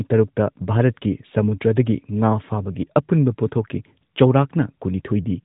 ꯇꯔꯨꯛꯇ ꯚꯥꯔꯠꯀꯤ ꯁꯃꯨꯗ꯭ꯔꯗꯒꯤ ꯉꯥ ꯐꯥꯕꯒꯤ ꯑꯄꯨꯟꯕ ꯄꯣꯠꯊꯣꯛꯀꯤ ꯆꯥꯎꯔꯥꯛꯅ ꯀꯨꯟꯅꯤꯊꯣꯏꯗꯤ